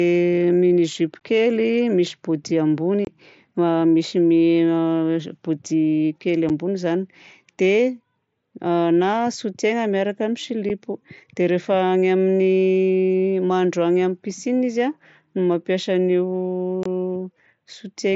mini-jupe kely misy body ambony misy mi body kely ambony izany dia na sotiaigna na miaraka amin'ny silipo. Dia rehefa agny amin'ny mandro agny amin'ny piscine izy a no mampiasa an'io. Sotiaigna